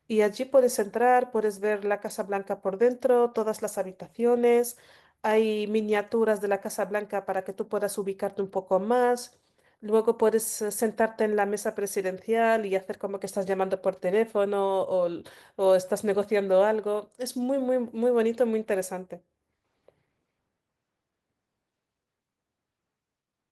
Y allí puedes entrar, puedes ver la Casa Blanca por dentro, todas las habitaciones, hay miniaturas de la Casa Blanca para que tú puedas ubicarte un poco más. Luego puedes eh, sentarte en la mesa presidencial y hacer como que estás llamando por teléfono o, o estás negociando algo. Es muy, muy, muy bonito, muy interesante.